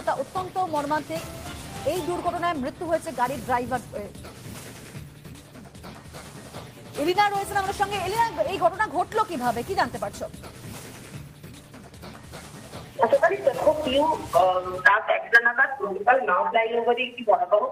তা অত্যন্ত মর্মান্তিক এই দুর্ঘটনায় মৃত্যু হয়েছে গাড়ির ড্রাইভার এলিনা রয়েছেন আমাদের সঙ্গে এলিনা এই ঘটনা ঘটলো কিভাবে কি জানতে পারছো এতটাই আচ্ছা, দেখো কেউ রাত একটা নাগাদ গতকাল নর্থ ফ্লাইওভারে একটি বড় বড়